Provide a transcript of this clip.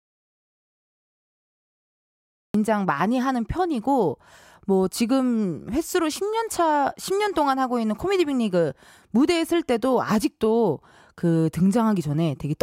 긴장 많이 하는 편이고, 뭐, 지금 횟수로 10년 차, 10년 동안 하고 있는 코미디 빅리그 무대에 설 때도 아직도 그 등장하기 전에 되게